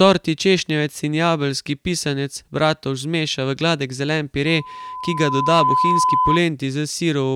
Sorti češnjevec in jabelski pisanec Bratovž zmeša v gladek zelen pire, ki ga doda bohinjski polenti s sirovo